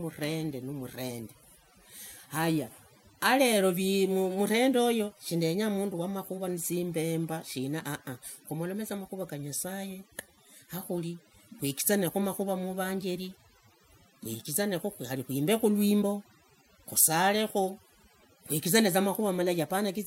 murende namurende haya aleromurendaoyo shindenya mundu wamakhuva zimbemba shina ah khumulomeza makhuva ganyasaye akhuri kwegizane makhura muevagili kwegizanekhu khari kwimbe rwimbo khusalekhu kwegizane za makhuva malai apana